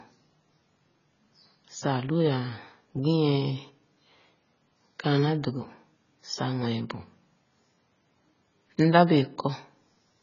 sah alu ā gbi ē kaana dogo ye mme bu. Mda bee kɔ,